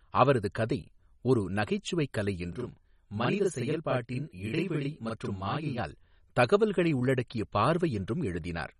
அவரது கதை ஒரு நகைச்சுவைக் கலை என்றும், மனித செயல்பாட்டின் இடைவெளி மற்றும் மாயையால் தகவல்களை உள்ளடக்கிய பார்வை என்றும் எழுதினார்.